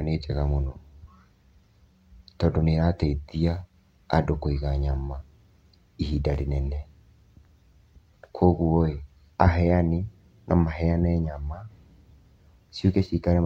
nĩ njega mũno, tondũ nĩ ĩrateithia andũ kũiga nyama ihinda rĩnene. Koguo-ĩ, aheani no maheane nyama ciũke cikare